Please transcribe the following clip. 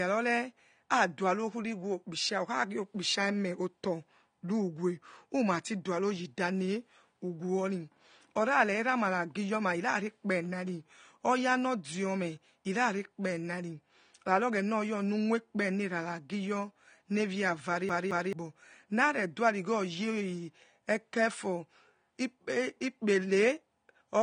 weyera ore aduaro khort wokpisa whokhagio pishi meh oboritve uns bidugiro yidame uwon or are irpimaki-nagi tyoma irarek pe nari oyanodiame irarekperniki ravi oghena oyenu moikpencers nagiyor ne via vame aglbo nare duianigio yeke for ikpele